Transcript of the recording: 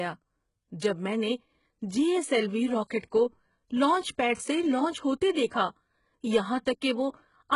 جب میں نے G S L V rocket کو لانچ پیڈ سے لانچ ہوتے دیکھا یہاں تک کہ وہ